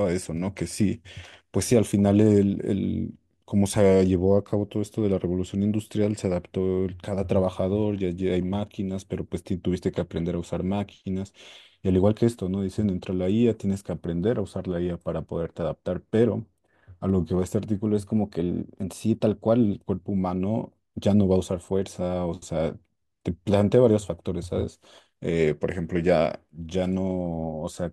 de eso, ¿no? Que sí, pues sí, al final el, el- cómo se llevó a cabo todo esto de la revolución industrial, se adaptó el- cada trabajador, ya, ya hay máquinas, pero pues ti- tuviste que aprender a usar máquinas. Y al igual que esto, ¿no? Dicen, entra la IA, tienes que aprender a usar la IA para poderte adaptar, pero a lo que va este artículo es como que el- en sí, tal cual, el cuerpo humano ya no va a usar fuerza, o sea, te plantea varios factores, ¿sabes? eh, por ejemplo, ya, ya no, o sea,